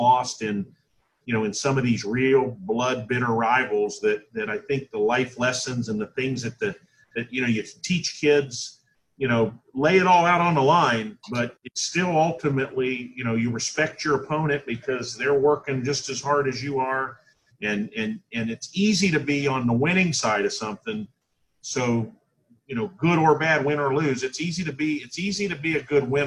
lost in you know in some of these real blood bitter rivals that that I think the life lessons and the things that the that you know you teach kids you know lay it all out on the line but it's still ultimately you know you respect your opponent because they're working just as hard as you are and and and it's easy to be on the winning side of something so you know good or bad win or lose it's easy to be it's easy to be a good winner